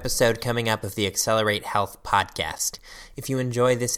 episode coming up of the Accelerate Health podcast. If you enjoy this